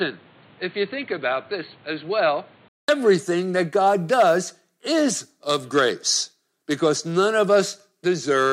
if you think about this as well, everything that God does is of grace because none of us deserve